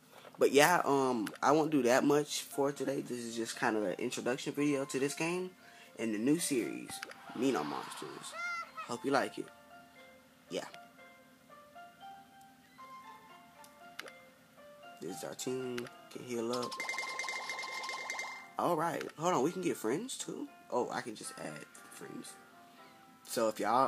But yeah, um, I won't do that much for today. This is just kind of an introduction video to this game and the new series, Mino Monsters. Hope you like it. Yeah. This is our team. Can heal up. Alright. Hold on, we can get friends too? Oh, I can just add friends. So if y'all